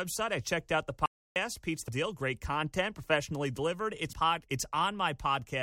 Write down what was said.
website, I checked out the podcast, Pete's the Deal. Great content, professionally delivered. It's pod it's on my podcast